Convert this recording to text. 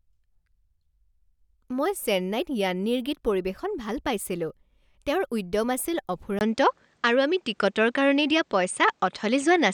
মই চেন্নাইত য়ান্নিৰ গীত পৰিৱেশন ভাল পাইছিলোঁ। তেওঁৰ উদ্যম আছিল অফুৰন্ত আৰু আমি টিকটৰ কাৰণে দিয়া পইচা অথলে যোৱা